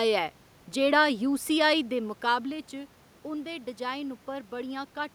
ऐ जेह्‌‌ड़ा यूसीआई दे मकाबले च उं'दे डिजाइन उप्पर बड़ियां घट्ट